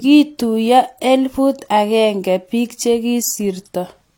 kikuityi elfut agenge biik chekisirto